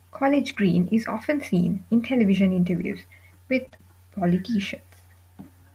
College Green is often seen in television interviews with politicians.